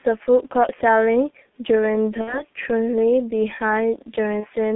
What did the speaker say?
A Food Court Selling Chutney behind